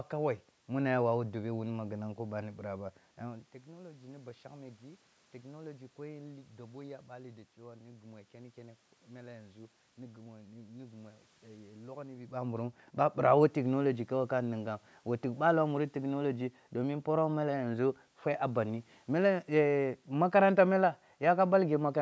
kawai muna ya wawu dobe wuni maghi nanko ɓira ba, eh technology ni ba shangme ghi, technology ko yen yi dob wo yi a ɓali da cewa ni ghi mu ya kenikene mele yanzu, ni ghi mu, ni ghi mu ya lughni ɓi ɓamburum ɓah ɓira wo technology kani nkam, wa tikh ɓalo a muri technology, do min poroh mele ya nzu fweh a bandi, meli makaranta mela ya ka ɓal ghi